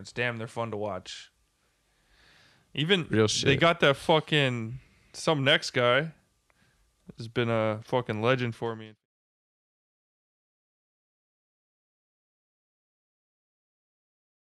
Damn, they're fun to watch. Even real shit. They got that fucking some next guy. Has been a fucking legend for me in fantasy so far. Cody Martin, keep on cooking, Cody, and